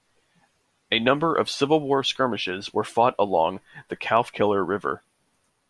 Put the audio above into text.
A number of Civil War skirmishes were fought along the Calfkiller River.